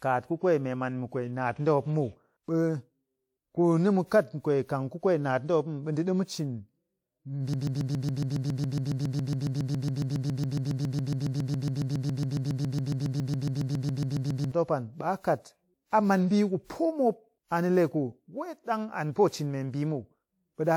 kaat ku kwee mee man mu naat nde mop muw. Ɓe ku ni mu kat kwee kang ku kwee naat nde mop muw, ɓe ndi ɗimu cin mbii mop an. Ɓe a kat a man mbii ku poo mop. A ni le ku weet ɗang an poo cin membii muw, ɓe ɗaa